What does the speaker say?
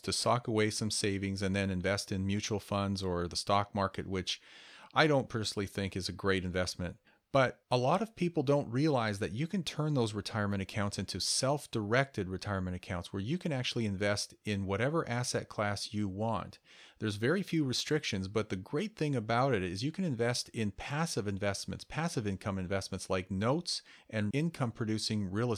to sock away some savings and then invest in mutual funds or the stock market, which I don't personally think is a great investment. But a lot of people don't realize that you can turn those retirement accounts into self directed retirement accounts where you can actually invest in whatever asset class you want. There's very few restrictions, but the great thing about it is you can invest in passive investments, passive income investments like notes and income producing real